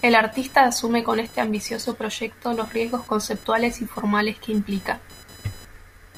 El artista asume con este ambicioso proyecto los riesgos conceptuales y formales que implica.